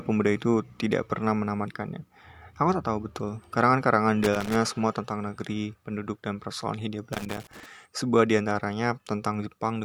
pemuda itu tidak pernah menamatkannya. Aku tak tahu betul. Karangan-karangan dalamnya semua tentang negeri, penduduk, dan persoalan Hindia Belanda. Sebuah diantaranya tentang Jepang